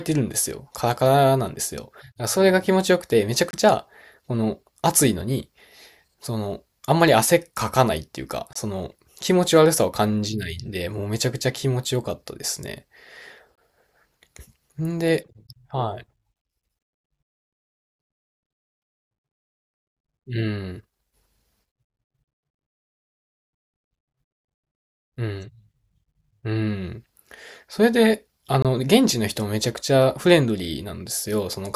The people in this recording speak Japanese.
いてるんですよ。カラカラなんですよ。だからそれが気持ちよくて、めちゃくちゃ、この、暑いのに、その、あんまり汗かかないっていうか、その、気持ち悪さを感じないんで、もうめちゃくちゃ気持ちよかったですね。んで、はい。うん、うん、うん。それで、あの、現地の人もめちゃくちゃフレンドリーなんですよ。その